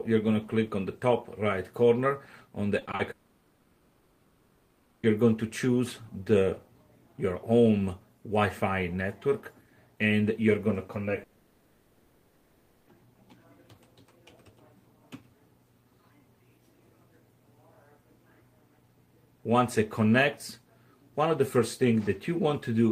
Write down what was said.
you're going to click on the top right corner on the icon You're going to choose the your home Wi-Fi network and you're going to connect Once it connects, one of the first things that you want to do